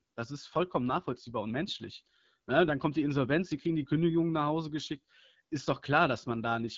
Das ist vollkommen nachvollziehbar und menschlich. Ja, ne, dann kommt die Insolvenz, die kriegen die Kündigung nach Hause geschickt. Ist doch klar, dass man da nicht